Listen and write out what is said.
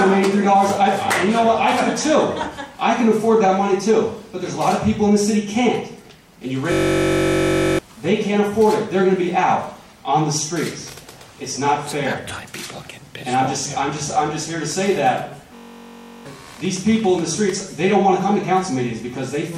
$183. I, I, you know what? I could too. I can afford that money too. But there's a lot of people in the city can't and you raise they can't afford it. They're going to be out on the streets. It's not fair. And I'm just, I'm just, I'm just here to say that these people in the streets, they don't want to come to council meetings because they